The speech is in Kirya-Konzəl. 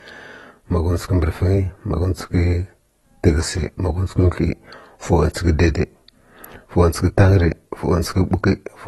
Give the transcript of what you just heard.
maghətsukə brəfəng rə maghətsukə təghəsɗ maghətsukə hwi rə fuwtskaukə fuwtsukə tang rə fuwtsuk bukə